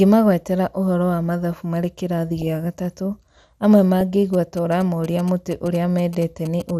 ũngĩmagwetera ũhoro wa mathabu marĩ kĩrathi gĩa gatatũ, amwe mangĩigwa toramoria mũtĩ ũrĩa mendete nĩ